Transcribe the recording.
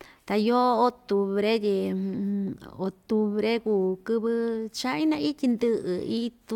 ta yoo otubre tyi otubre kuu kɨvɨ cha inaityi ndɨꞌɨ itu